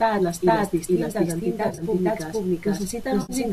L'estat i les distintes entitats públiques necessiten uns